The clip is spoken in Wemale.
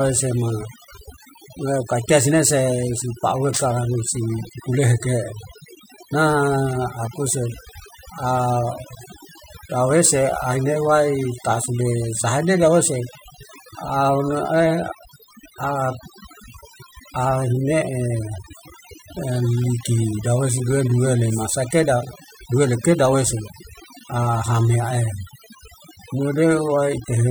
dawese ma kaitia sinese sipauweka ahanusi kukule hake'e naa akuse dawese ahinewai tasude sahaide dawese ahine'e liki dawese nuele ma saikeda duwelw keda dawese hameae. Nuede wai itahe